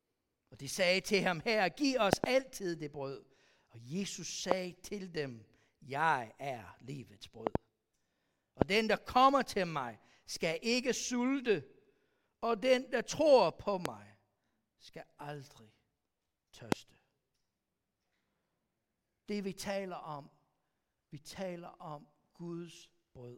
Og de sagde til ham, her, giv os altid det brød. Og Jesus sagde til dem, jeg er livets brød. Og den, der kommer til mig, skal ikke sulte, og den, der tror på mig, skal aldrig tørste. Det vi taler om, vi taler om Guds brød.